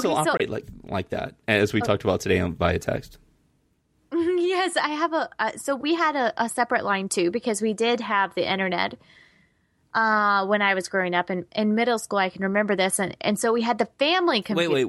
still so- operate like like that, as we okay. Oh. talked about today on via text. yes, I have a. Uh, so we had a, a separate line too because we did have the internet uh, when I was growing up. And in middle school, I can remember this. And, and so we had the family computer. Wait, wait,